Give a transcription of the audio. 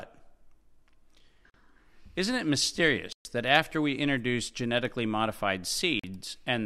Isn't it mysterious that after we introduce genetically modified seeds and